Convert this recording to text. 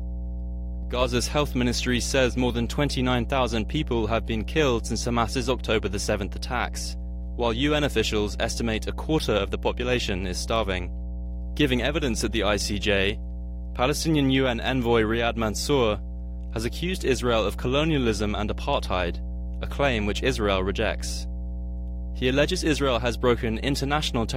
Gaza's health ministry says more than 29,000 people have been killed since Hamas's October the 7th attacks, while UN officials estimate a quarter of the population is starving. Giving evidence at the ICJ, Palestinian UN envoy Riyad Mansour has accused Israel of colonialism and apartheid, a claim which Israel rejects. He alleges Israel has broken international